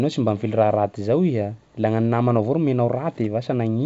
tsy mba mifily raha raty zao iha. Laha gnan'ny namanao avao ro omena raty vasa nagnino.